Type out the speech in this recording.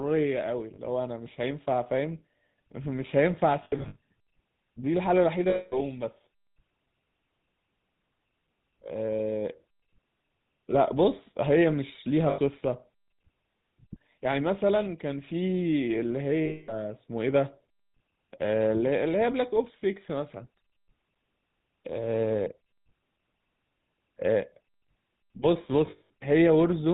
ضرورية قوي اللي هو انا مش هينفع فاهم مش هينفع اسيبها دي الحالة الوحيدة بقوم بس أه لا بص هي مش ليها قصة يعني مثلا كان في اللي هي اسمه ايه ده أه اللي اللي هي بلاك اوبس 6 مثلا أه أه بص بص هي وورزون